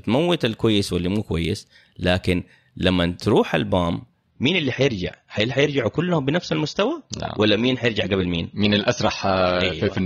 بتموت الكويس واللي مو كويس لكن لما تروح البام مين اللي حيرجع؟ هل حيرجعوا كلهم بنفس المستوى؟ لا. ولا مين حيرجع قبل مين؟ مين الاسرع آه، أيوة. في, في